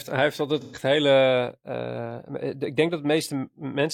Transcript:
hij heeft altijd hele. ik denk dat de meeste mensen